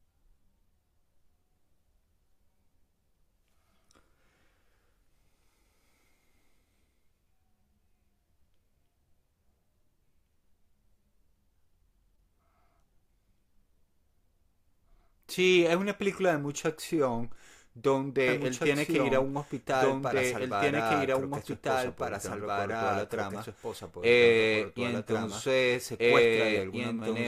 Sí, es una película de mucha acción donde él tiene que ir a un hospital para salvar a, creo que es su esposa, por ahorita no recuerdo toda la trama, eh, y entonces secuestra de alguna